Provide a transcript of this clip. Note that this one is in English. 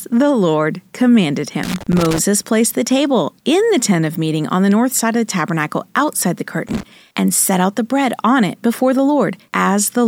the Lord commanded him. Moses placed the table in the tent of meeting on the north side of the tabernacle outside the curtain and set out the bread on it before the Lord, as the